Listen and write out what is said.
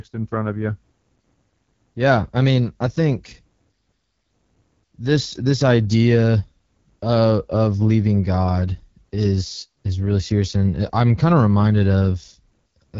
text in front of you. Yeah, I mean, I think this this idea of of leaving God is is really serious, and uh, I'm kind of reminded of I